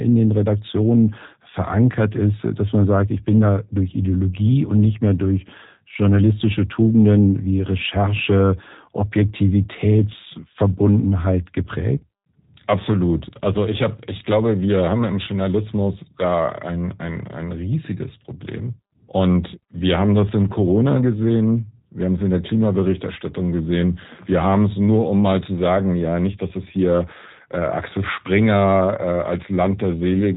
in den Redaktionen verankert ist, dass man sagt, ich bin da durch Ideologie und nicht mehr durch journalistische Tugenden wie Recherche, Objektivitätsverbundenheit geprägt? Absolut. Also ich habe, ich glaube, wir haben im Journalismus da ein, ein, ein riesiges Problem. Und wir haben das in Corona gesehen, wir haben es in der Klimaberichterstattung gesehen, wir haben es nur, um mal zu sagen, ja, nicht, dass es hier äh, Axel Springer äh, als Land der Seligen,